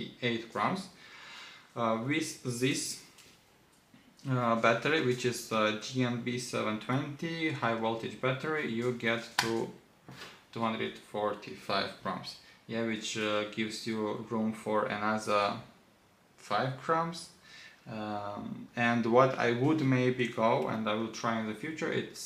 grams. with this battery, which is GNB 720 high voltage battery, you get to 245 grams yeah which uh, gives you room for another five crumbs um, and what I would maybe go and I will try in the future it's